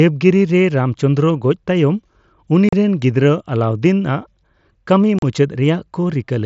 ᱫᱮᱵᱽᱜᱤᱨᱤ ᱨᱮ, ᱨᱟᱢᱪᱚᱸᱱᱫᱚᱨᱚ ᱜᱚᱡᱽ ᱛᱟᱭᱚᱢ, ᱩᱱᱤ ᱨᱮᱱ ᱜᱤᱫᱽᱨᱟᱹ ᱟᱞᱟᱩᱫᱽᱫᱤᱱ ᱟᱜ ᱠᱟᱢᱤ ᱢᱩᱪᱟᱹᱫ ᱨᱮᱭᱟᱜ ᱠᱚ ᱨᱤᱠᱟᱹ